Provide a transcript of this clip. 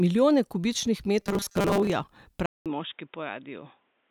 milijone kubičnih metrov skalovja, pravi moški po radiu.